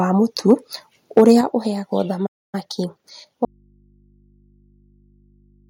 wa mũtu, ũrĩa ũheagwo thamaki, maĩ-inĩ,